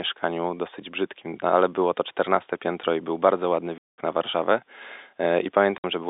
mieszkaniu, dosyć brzydkim, no, ale było to 14 piętro i był bardzo ładny widok na Warszawę. E, I pamiętam, że było